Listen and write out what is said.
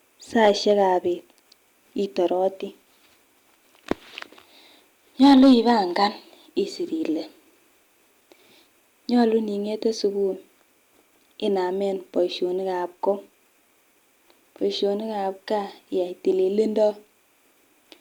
saishekab bet itoroti. Nyolu ipangan isir Ile nyolu ningete subuhi inamen boishoni ab koo, boishonikab gaa iyai tililindo